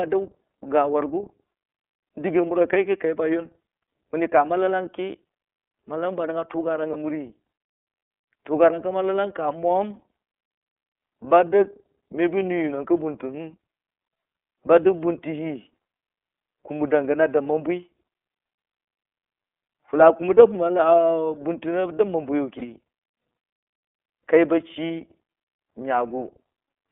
dəb a wʊrigʊ, n'dəggi a mura kai ki kai ba yon mənni ka malalang ki malalang ba nəngnga tʊgagang muri, tʊgarang ka malalang ka mwam, ba dəg mu bən ngi yonang ka bʊnta hən ba dəg bʊntə hi kʊmur da gən a dam mə bwi, fʊla kʊmur da bʊnti a dəmmən bwiyu ki kai ba chii nyagʊ